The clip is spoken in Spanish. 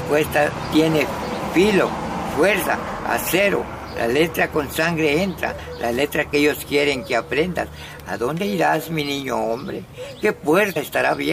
respuesta tiene filo, fuerza, acero. La letra con sangre entra, la letra que ellos quieren que aprendas. ¿A dónde irás, mi niño hombre? ¿Qué puerta estará